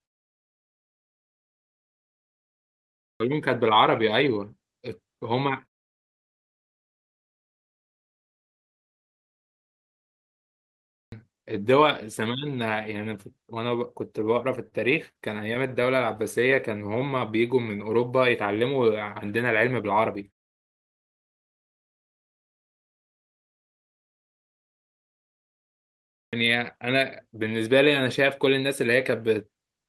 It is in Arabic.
العلوم كانت بالعربي ايوه هما مم. الدول زمان يعني وانا ب- كنت بقرا في التاريخ كان ايام الدولة العباسية كان هما بيجوا من اوروبا يتعلموا عندنا العلم بالعربي يعني انا بالنسبة لي انا شايف كل الناس اللي هي كانت بت-